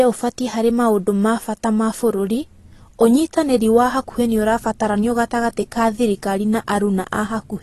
ũbatie harĩ maũndũ ma bata ma bũrũri, ũnyitanĩri wa hakuhĩ nĩ ũrabataranio gatagatĩ ka thirikari na arũna a hakuhĩ.